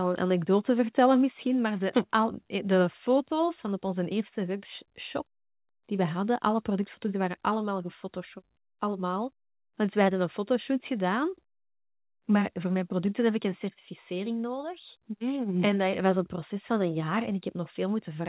zal een anekdote vertellen misschien, maar de, al, eh, de foto's van op onze eerste webshop die we hadden, alle productfoto's, die waren allemaal gefotoshopt. Allemaal. Want wij hadden een fotoshoot gedaan, maar voor mijn producten heb ik een certificering nodig. Mm. En dat was een proces van een jaar en ik heb nog veel moeten